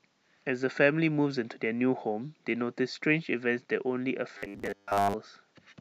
as A family moves into their new home they notice strange events that only affect their tiles